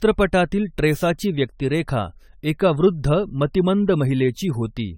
चित्रपटातील ट्रेसाची व्यक्तिरेखा एका वृद्ध मतिमंद महिलेची होती.